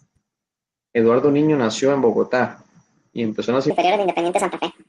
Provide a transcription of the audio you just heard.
Eduardo Niño nació en Bogotá, y empezó en las inferiores de Independiente Santa Fe.